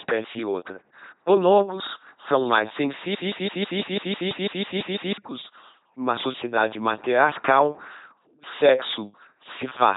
espécie e outra, bonobos são mais sensíveis pacíficos, uma sociedade matriarcal, sexo se faz